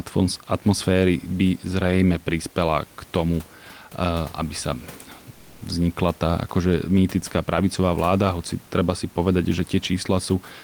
atmosféry by zrejme prispela k tomu, e, aby sa vznikla tá akože mýtická pravicová vláda, hoci treba si povedať, že tie čísla sú